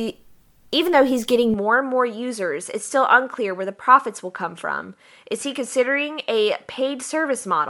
even though he's getting more and more users, it's still unclear where the profits will come from. Is he considering a paid service model?